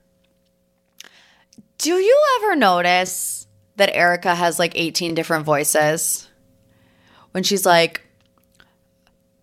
Do you ever notice that Erika has like 18 different voices? when she's like,